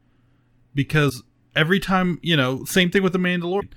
because every time you know, same thing with the Mandalorian.